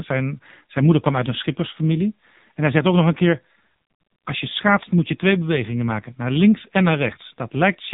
Zijn, zijn moeder kwam uit een schippersfamilie. En hij zegt ook nog een keer, als je schaatst moet je twee bewegingen maken, naar links en naar rechts. Dat lijkt